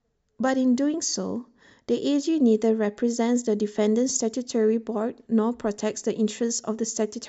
but in doing so the A G neither represents the defendant statutory board nor protects the interests of the statutory